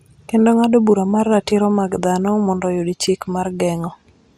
kendo ng�ado bura mar Ratiro mag Dhano mondo oyud chik mar geng�o.